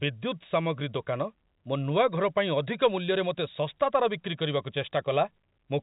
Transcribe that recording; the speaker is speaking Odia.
ବିଦ୍ୟୁତ୍ ସାମଗ୍ରୀ ଦୋକାନ ମୋ ନୂଆ ଘର ପାଇଁ ଅଧିକ ମୂଲ୍ୟରେ ମୋତେ ଶସ୍ତା ତାର ବିକ୍ରି କରିବାକୁ ଚେଷ୍ଟା କଲା, ମୁଁ